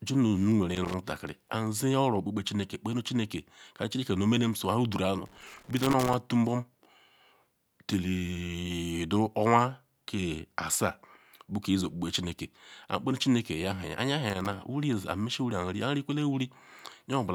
Ji nu nunreren nu rumutahiri nzi nu oro okpokpe chineke kamu chineke omere ru oduru ana runu onwa otun nbom lillii du nu onwa ke asa nbu ke so okpokpene chineke nkpenu chineke yehaya nyahanga wuri ka nmesi wusi nriwuri nye obula